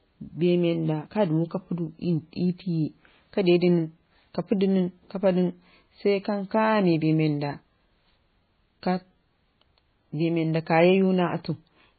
bee wanda ka kai yayu naa atu,